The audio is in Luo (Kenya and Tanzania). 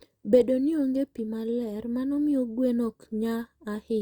Bedo ni onge pi maler, mano miyo gwen ok nya ahinya.